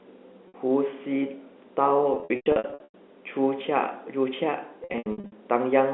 Hu Tsu Tau Richard Chew Chiat and Tanya